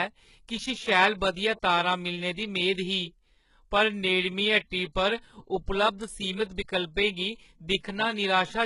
किश शैल बधिया तारां मिलने दी मेद ही, पर नेड़मीं हट्टी पर उपलब्ध सीमत विकल्पें गी दिक्खना